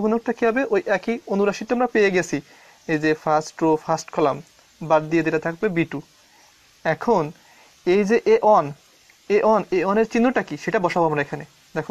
সহগুণকটা কী হবে ওই একই অনুরাশিটা আমরা পেয়ে গেছি এই যে ফার্স্ট রো ফার্স্ট কলাম বাদ দিয়ে যেটা থাকবে বি টু এখন এই যে এ অন এ অন এ অনের চিহ্নটা কি সেটা বসাবো আমরা এখানে দেখো